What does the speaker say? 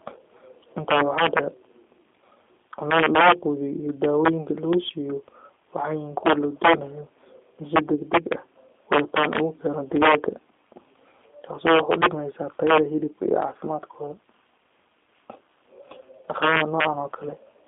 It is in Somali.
Intaa waxaa dheer, cunada lagu quudiyo iyo daawooyinka lagu siiyo waxay yihiin kuwo la doonayo in si degdeg ah koritaan ugu keeno digaagga, taasoo wax u dhimaysa tayada hilibka iyo caafimaadkooda. Dhaqamada noocan oo kale